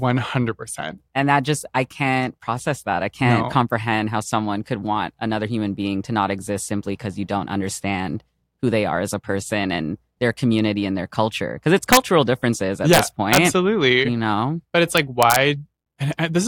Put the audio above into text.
100%. And that just, I can't process that. I can't no. comprehend how someone could want another human being to not exist simply because you don't understand who they are as a person and their community and their culture. Because it's cultural differences at yeah, this point. Absolutely. You know? But it's like, why and uh, this is